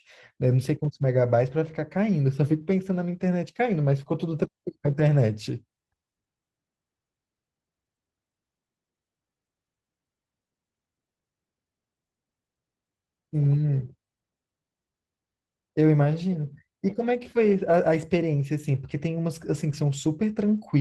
né, não sei quantos megabytes para ficar caindo, eu só fico pensando na minha internet caindo, mas ficou tudo tranquilo com a internet. Sim, eu imagino. E como é que foi a, a experiência, assim? Porque tem umas, assim, que são super tranquilas,